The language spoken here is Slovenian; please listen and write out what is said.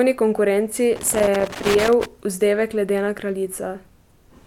konkurenci se je je prijel vzdevek ledena kraljica.